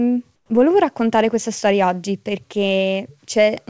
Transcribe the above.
mm, volevo raccontare questa storia oggi perché c'è